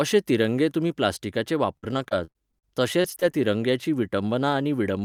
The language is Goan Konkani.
अशे तिरंगे तुमी प्लास्टिकाचे वापर नाकात, तशेंच त्या तिरंगाची विटंबना आनी विडंबना